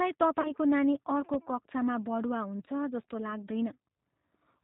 तपाईँको नानी अर्को कक्षामा बढुवा हुन्छ जस्तो लाग्दैन।